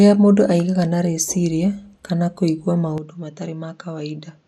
ũrĩa mũndũ agĩaga na rĩciria kana kũigua maũndũ matarĩ ma kawaida